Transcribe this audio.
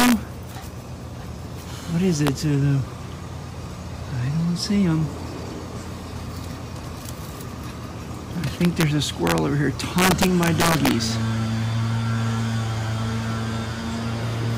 you? What is it, Zulu? I don't see him. I think there's a squirrel over here taunting my doggies.